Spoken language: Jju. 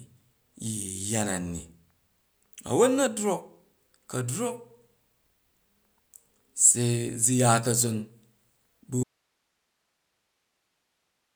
yi yi yya na ni ni ni, a̱won na drok ku a drok se zu ya ka̱son,